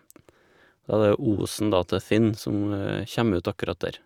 Da er det osen, da, til Tinn, som kjem ut akkurat der.